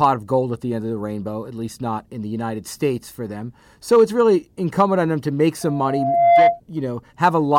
pot of gold at the end of the rainbow, at least not in the United States for them. So it's really incumbent on them to make some money, get, you know, have a